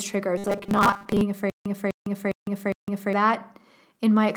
triggers, like not being afraid that, in my